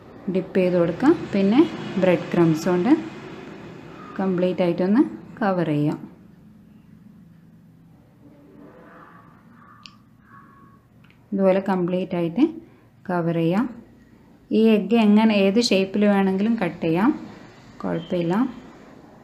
dip ചെയ്ത് കൊടുക്കാം പിന്നെ ബ്രെഡ് ക്രംസ് കൊണ്ട് കംപ്ലീറ്റ് ആയിട്ടൊന്ന് കവർ ചെയ്യാം ഇതുപോലെ കംപ്ലീറ്റ് ആയിട്ട് കവർ ചെയ്യാം ഈ എഗ്ഗ് എങ്ങനെ ഏത് ഷേപ്പിൽ വേണമെങ്കിലും കട്ട് ചെയ്യാം കുഴപ്പമില്ല